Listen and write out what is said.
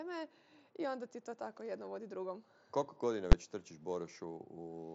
vrijeme i onda ti to tako jedno vodi drugom. Koliko godina već trčiš Boroš u,